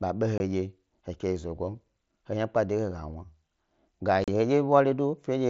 ɓa be he wyedye he ke yi zogoyim, he yi ynakpe de ge he ga wna, ga yi hedye ɓwari do fe nɗye